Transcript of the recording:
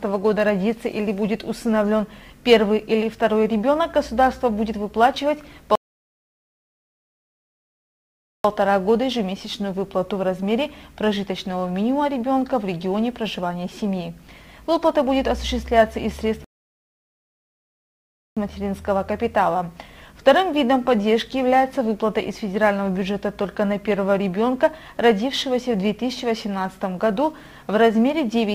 года родится или будет усыновлен первый или второй ребенок, государство будет выплачивать полтора года ежемесячную выплату в размере прожиточного минимума ребенка в регионе проживания семьи. Выплата будет осуществляться из средств материнского капитала – Вторым видом поддержки является выплата из федерального бюджета только на первого ребенка, родившегося в 2018 году в размере